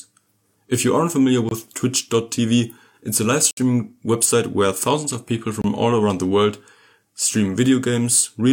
If you aren't familiar with Twitch.tv, it's a live streaming website where thousands of people from all around the world stream video games, real